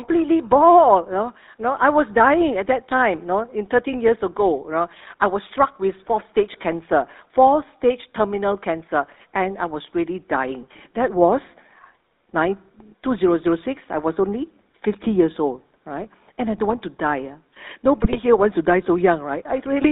completely bald. You know? No, I was dying at that time, you no, know? in 13 years ago. You know? I was struck with fourth stage cancer, fourth stage terminal cancer, and I was really dying. That was nine, 2006. I was only 50 years old, right? And I don't want to die. Yeah? Nobody here wants to die so young, right? I really